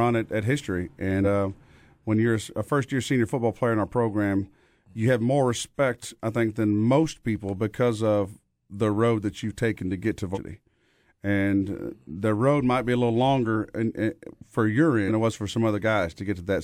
run at, at history. And uh, when you're a first year senior football player in our program, you have more respect, I think, than most people because of the road that you've taken to get to varsity. And uh, the road might be a little longer in, in, for your end it was for some other guys to get to that